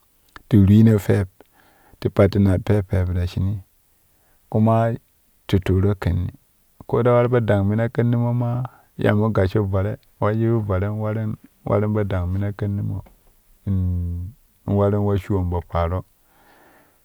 ti reeno pep ti pattina pep pep ta shinii kuma ti tuuro kenni koo ta war podang mina kennimaa maa ya mo gassho vare we yiu vare in warin warin po dang mina kennimaa in warin wa shuwon po paaro